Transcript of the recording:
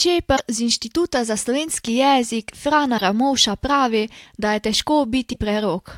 Čepar z Inštituta za slovenski jezik Frana Ramovša pravi, da je težko biti prerok.